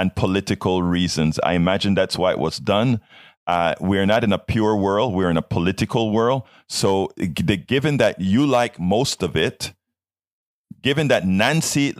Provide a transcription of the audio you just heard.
and political reasons. I imagine that's why it was done. Uh, we're not in a pure world; we're in a political world. So, the, given that you like most of it, given that Nancy